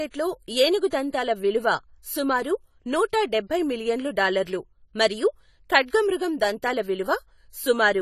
మార్కెట్లో ఏనుగు దంతాల విలువ సుమారు నూట డబ్బై మిలియన్లు డాల్లర్లు మరియు ఖడ్గమృగం దంతాల విలువ సుమారు